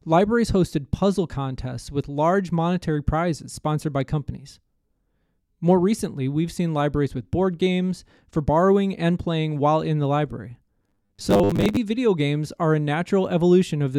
libraries hosted puzzle contests with large monetary prizes sponsored by companies. More recently, we've seen libraries with board games for borrowing and playing while in the library. So maybe video games are a natural evolution of